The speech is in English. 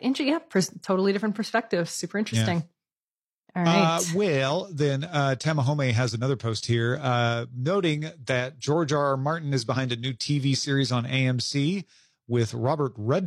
Interesting. Yeah, pers- totally different perspective. Super interesting. Yeah. All uh, right. Uh, well, then uh, Tamahome has another post here uh, noting that George R. R. Martin is behind a new TV series on AMC with Robert